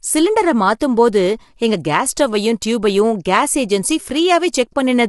சிலிண்டரை மாத்தும்போது எங்க கேஸ் ஸ்டவ்வையும் டியூபையும் கேஸ் ஏஜென்சி ஃப்ரீயாவே செக் பண்ணினது